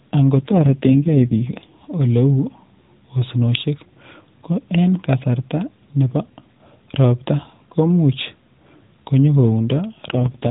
angotoreten ge bik oleu osnosiek ko en kasarta nebo Ropta komuch konyo koundo Ropta